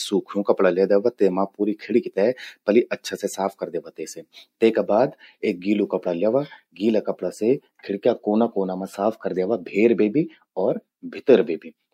सूख्यूं कपड़ा ल्ये द्यवा, तेमा पूरी खिड़कि ते पलि अच्छा से साफ कर द्यवा तेसे। तेका बाद एक गीलु कपड़ा ल्यवा। गीला कपड़ा से खिड़क्या कोना कोना मां साफ कर द्यवा। भेर बे भि और भितर बे भि।